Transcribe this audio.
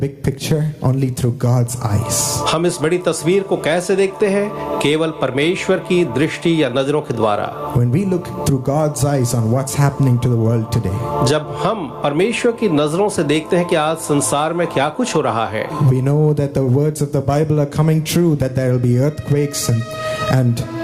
big picture? Only through God's eyes. हम इस बड़ी तस्वीर को कैसे देखते हैं केवल परमेश्वर की दृष्टि या नजरों के द्वारा When we look through God's eyes on what's happening to the world today. जब हम परमेश्वर की नजरों से देखते हैं कि आज संसार में क्या कुछ हो रहा है We know that the words of the Bible are coming true that there will be earthquakes and and